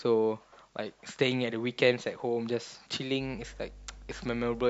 so like staying at the weekends at home just chilling is like is memorable